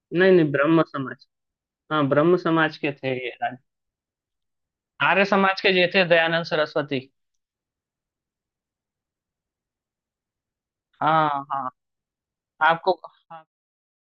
नहीं नहीं ब्रह्म समाज हाँ ब्रह्म समाज के थे ये राज- आर्य समाज के ये थे दयानंद सरस्वती हाँ हाँ आपको हाँ कंफ्यूजन हो